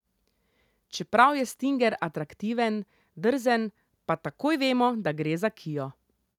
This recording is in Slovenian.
Čeprav je stinger atraktiven, drzen, pa takoj vemo, da gre za kio.